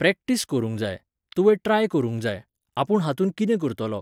Practice करूंक जाय, तूंवे ट्राय करूंक जाय, आपूण हातूंत कितें करतलों.